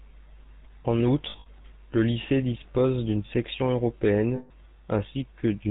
En outre, le lycée dispose d'une section européenne, ainsi que d'une